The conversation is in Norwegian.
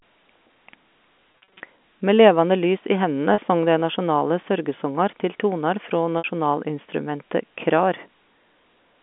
Med levande lys i hendene song dei nasjonale sørgesongar til tonar frå nasjonalinstrumentet krar.